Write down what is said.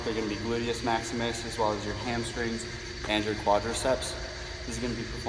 are gonna be gluteus maximus as well as your hamstrings and your quadriceps. This is gonna be performed